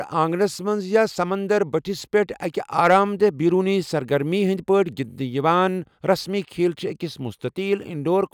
آنٛگنَس منٛز یا سمنٛدَر بٔٹھِس پٮ۪ٹھ اَکہِ آرام دہ بیرونی سرگرمی ہٕنٛدِ پٲٹھۍ گِنٛدِنہٕ یِوان، رسمی کھیل چھِ أکِس مستطیل انڈور